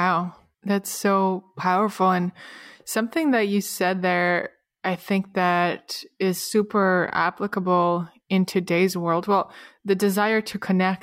Wow. That's so powerful. And something that you said there I think that is super applicable in today's world. Well, the desire to connect